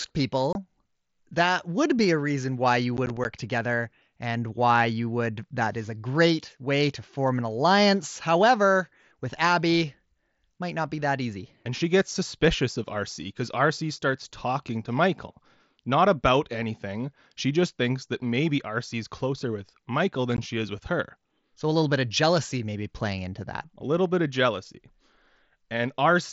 people, that would be a reason why you would work together and why you would. That is a great way to form an alliance. However, with Abi, might not be that easy. And she gets suspicious of RC because RC starts talking to Michael. Not about anything. She just thinks that maybe RC's closer with Michael than she is with her. So a little bit of jealousy maybe playing into that. A little bit of jealousy. And